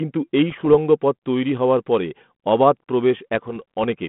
কিন্তু এই সুড়ঙ্গ পথ তৈরি হওয়ার পরে অবাধ প্রবেশ এখন অনেকেরই